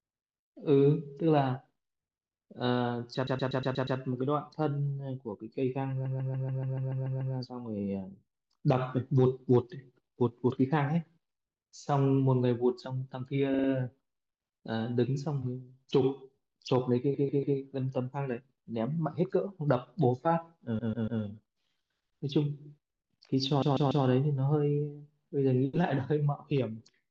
ừ tức là Ờ, chặt một cái đoạn thân của cái cây khang ra xong rồi ờ, đập ấy, vuột vuột ấy, vuột vuột cái khang ấy xong một người vuột xong thằng kia ờ, đứng xong rồi chụp chụp lấy cái tấm tấm khang đấy ném mạnh hết cỡ đập bố phát Ờ, nói chung cái trò đấy thì nó hơi bây giờ nghĩ lại nó hơi mạo hiểm